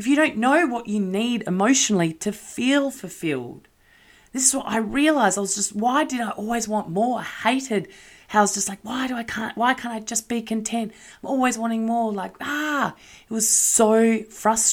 If you don't know what you need emotionally to feel fulfilled. This is what I realized. I was just, why did I always want more? I hated how I was just like, why do I can't, why can't I just be content? I'm always wanting more. Like, ah, it was so frustrating.